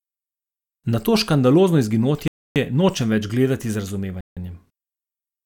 Na to škandalozno izginotje nočem več gledati z razumevanjem.